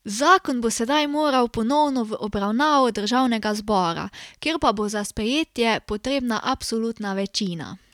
Zakon bo sedaj moral ponovno v obravnavo državnega zbora, kjer pa bo za sprejetje potrebna absolutna večina.